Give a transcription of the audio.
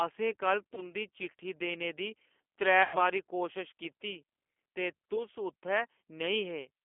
असें कल्ल तुंʼदी चिट्ठी देने दी त्रै बारी कोशश कीती ते तुस उत्थै नेईं हे ।